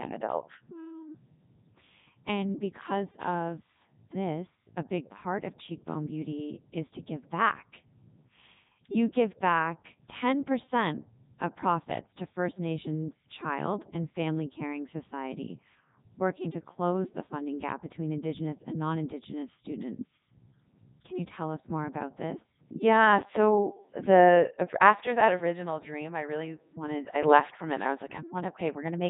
young adult. Wow. And because of this, a big part of Cheekbone Beauty is to give back. You give back 10% of profits to First Nations Child and Family Caring Society, working to close the funding gap between Indigenous and non Indigenous students. Can you tell us more about this? Yeah, so the uh, after that original dream, I really wanted. I left from it. And I was like, I'm one. Okay, we're gonna make